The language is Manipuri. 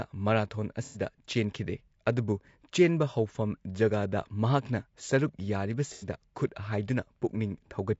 ꯃꯔꯥꯊꯣꯟ ꯑꯁꯤꯗ ꯆꯦꯟꯈꯤꯗꯦ, ꯑꯗꯨꯕꯨ ꯆꯦꯟꯕ ꯍꯧꯐꯝ ꯖꯒꯥꯗ ꯃꯍꯥꯛꯅ ꯁꯔꯨꯛ ꯌꯥꯔꯤꯕꯁꯤꯡꯗ ꯈꯨꯠ ꯍꯥꯢꯗꯨꯅ ꯄꯨꯛꯅꯤꯡ ꯊꯧꯒꯠꯈꯤ꯫